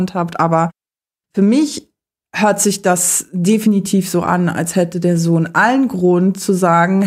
handhabt, aber für mich hört sich das definitiv so an, als hätte der Sohn allen Grund zu sagen,